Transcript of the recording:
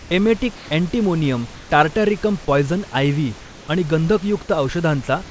emetic antimonium tartaricum poison ivy आणि गंधकयुक्त औषधांचा